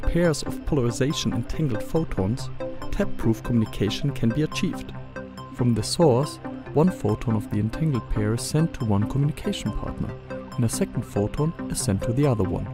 pairs of polarization entangled photons, tap-proof communication can be achieved. From the source, one photon of the entangled pair is sent to one communication partner, and a second photon is sent to the other one.